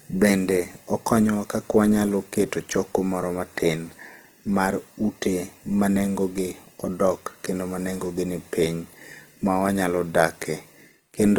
Bende okonyowa kaka wanyalo keto choko moro matin mar ute manengogi odok kendo manengogi nipiny mawanyalo dake. Kendo